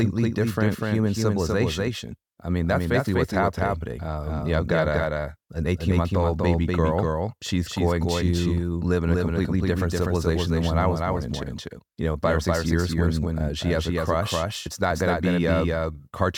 completely different human civilization. I mean, that's basically what's happening. Um, yeah, I've got a an 18 month old baby girl. She's going to live in a completely different civilization than what I was born into. You know, five or six years when uh, she has a crush, it's not going to be a